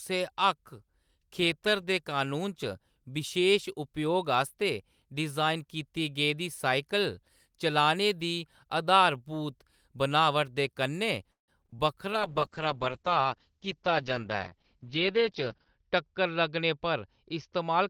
कुसै हक्क खेतर दे कनून च बशेश उपयोग आस्तै डिजाइन कीती गेदी साइकल चलाने दी आधारभूत बनावट दे कन्नै बक्खरा-बक्खरा बर्ताऽ कीता जंदा ऐ, जेह्‌‌‌दे च टक्कर लगने पर इस्तेमाल